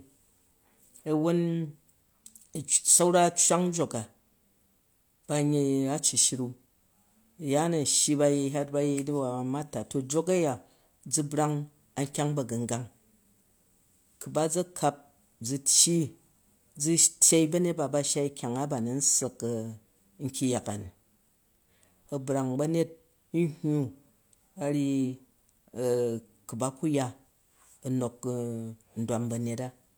won swa accwong yoka a ban yei acishuru ayyan an shyi han bayei di wawan mata, to jok aya ʒu brang an kyang bagangang, uu ba ʒa kap ʒu tyyi ʒu tyei banyet ba ba shai kyang a ba ma n ssak nkyang yak a ni, a brang banyet nhyun, uu ba ku ya a nok ndwam banyet a,